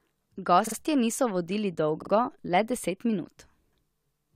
Gostje niso vodili dolgo, le deset minut.